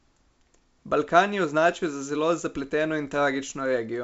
Balkan je označil za zelo zapleteno in tragično regijo.